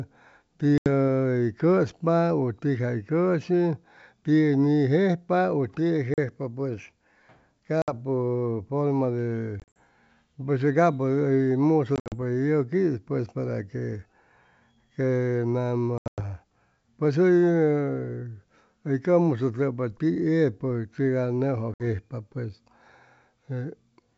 tiʉ hʉy cʉspa u tig jay cʉshi tiʉ hʉy nijejpa u tiy jejpa pues capʉ forma de hʉy musʉtʉpa ye yʉqui'is para que nama pues hʉy hʉy cʉmusʉtʉpa tiepʉ tiʉ nʉjʉ jejpa pues